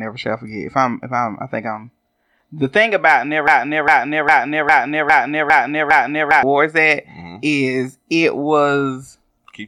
never shall forget. If I'm, if I'm, I think I'm. The thing about never towards that. Mm-hmm. Is it was. Keep